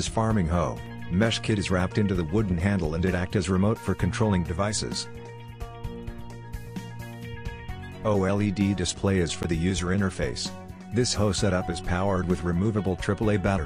is Farming Hoe. Mesh kit is wrapped into the wooden handle and it acts as remote for controlling devices. OLED display is for the user interface. This hoe setup is powered with removable AAA battery.